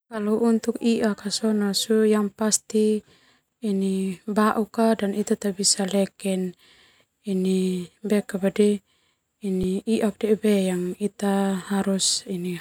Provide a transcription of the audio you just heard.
Iak yang pasti bauk dan ita beti bisa leken